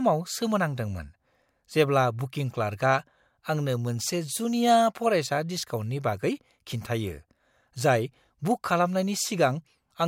समाव सोमोनांदोंमोन जेब्ला बुकिं क्लार्कआ आंनो मोनसे जुनिया फरायसा डिस्काउन्टनि बागै खिन्थायो जाय बुक खालामनायनि सिगां